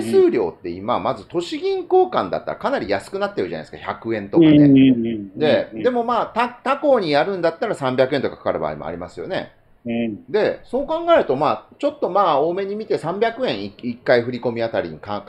数料って今、まず都市銀行間だったらかなり安くなってるじゃないですか、100円とかね。で、でもまあ他、他行にやるんだったら300円とかかかる場合もありますよね。で、そう考えると、まあ、ちょっとまあ、多めに見て300円1回振込みあたりにか